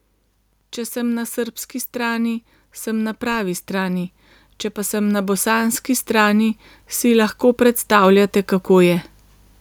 Če sem na srbski strani, sem na pravi strani, če pa sem na bosanski strani, si lahko predstavljate, kako je.